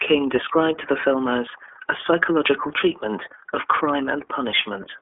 King described the film as "a psychological treatment of "Crime and Punishment".